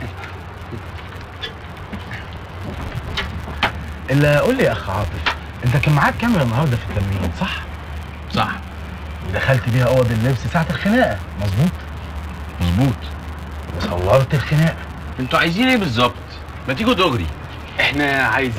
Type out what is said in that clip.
الا قول لي يا اخ عاطف انت كان معاك كاميرا النهارده في التمرين صح صح ودخلت بيها اوض اللبس ساعه الخناقه مظبوط مظبوط وصورت الخناقه انتوا عايزين ايه بالظبط ما تيجوا دغري احنا عايزين